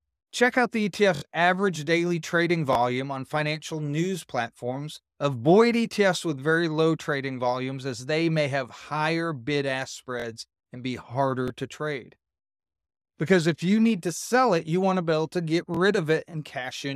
Check out the ETF's average daily trading volume on financial news platforms. Avoid ETFs with very low trading volumes as they may have higher bid ask spreads and be harder to trade. Because if you need to sell it, you want to be able to get rid of it and cash in